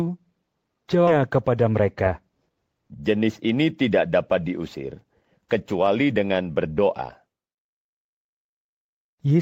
Jawabnya kepada mereka, Jenis ini tidak dapat diusir, kecuali dengan berdoa.